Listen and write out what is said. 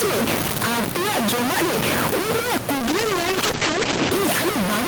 ᱨᱮ ᱟᱹᱲᱛᱤᱭᱟᱱ ᱡᱚᱢᱟᱜ ᱨᱮ ᱩᱯ ᱨᱮᱭᱟᱜ ᱠᱩᱴᱨᱟᱹᱧ ᱧᱟᱢ ᱠᱮᱫ ᱠᱷᱟᱱ ᱤᱧ ᱟᱹᱰᱤ ᱵᱟᱹᱲᱤᱡ